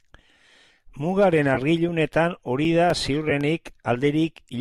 Mugaren argi-ilunetan hori da ziurrenik alderik